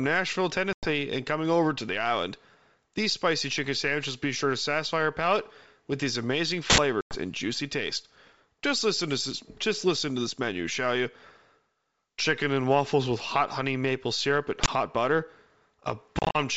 Nashville, Tennessee, and coming over to the island. These spicy chicken sandwiches be sure to satisfy your palate with these amazing flavors and juicy taste. Just listen to this, just listen to this menu, shall you? Chicken and waffles with hot honey maple syrup and hot butter a bomb